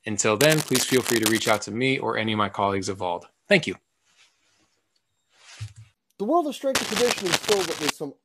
Until then, please feel free to reach out to me or any of my colleagues involved. Thank you. The world of strength and conditioning is filled with some